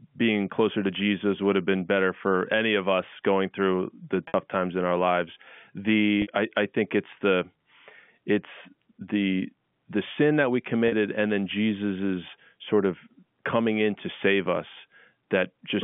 being closer to Jesus would have been better for any of us going through the tough times in our lives, the I, I think it's the it's the the sin that we committed and then Jesus's sort of coming in to save us that just